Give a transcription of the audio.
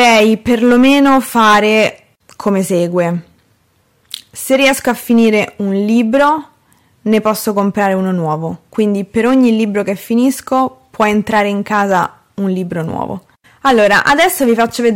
Vorrei perlomeno fare come segue. Se riesco a finire un libro, ne posso comprare uno nuovo. Quindi per ogni libro che finisco può entrare in casa un libro nuovo. Allora, adesso vi faccio vedere